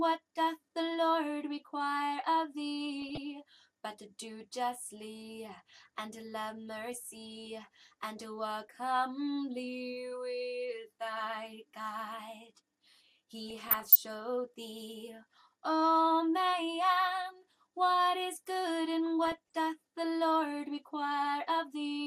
what doth the Lord require of thee, but to do justly and to love mercy and to walk humbly with thy God. He hath showed thee, O man, what is good what doth the Lord require of